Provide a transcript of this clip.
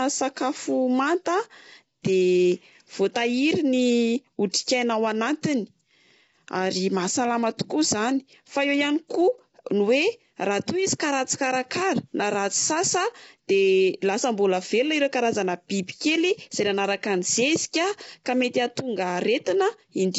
sakafo manta a de voatahiry ny otrik'aina ao anatiny, ary mahasalama tokoa izany. Fa eo ihany koa ny oe raha toa izy ka ratsy karakara na ratsy sasa de lasa mbola velona ireo karazana biby kely izay nanaraka ny zezika ka mety ahatonga aretina